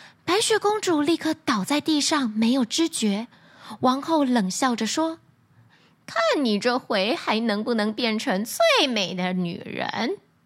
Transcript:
白雪公主立刻倒在地上，没有知觉。王后冷笑着说：“看你这回还能不能变成最美的女人